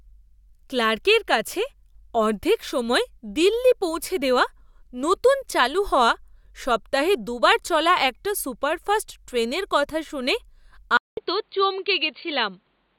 ক্লার্কের কাছে অর্ধেক সময়ে দিল্লি পৌঁছে দেওয়া নতুন চালু হওয়া সপ্তাহে দু'বার চলা একটা সুপারফাস্ট ট্রেনের কথা শুনে আমি তো চমকে গেছিলাম!